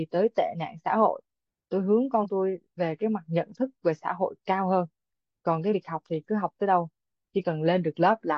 tới tệ nạn xã hội tôi hướng con tôi về cái mặt nhận thức về xã hội cao hơn còn cái việc học thì cứ học tới đâu chỉ cần lên được lớp là